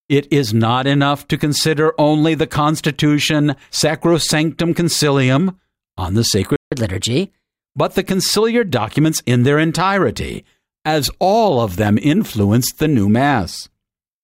It is not enough to consider only the Constitution Sacrosanctum Concilium on the sacred liturgy, but the conciliar documents in their entirety, as all of them influenced the new Mass.